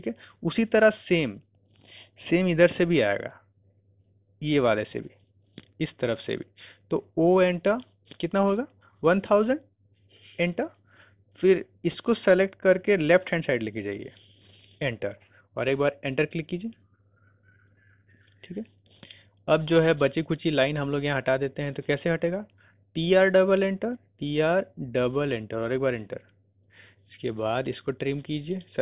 है उसी तरह सेम सेम इधर से भी आएगा ये वाले से भी इस तरफ से भी तो ओ एंटर कितना होगा वन थाउजेंड एंटर फिर इसको सेलेक्ट करके लेफ्ट हैंड साइड लेके जाइए एंटर और एक बार एंटर क्लिक कीजिए ठीक है अब जो है बची खुची लाइन हम लोग यहाँ हटा देते हैं तो कैसे हटेगा T R double enter T R double enter और एक बार एंटर इसके बाद इसको ट्रिम कीजिए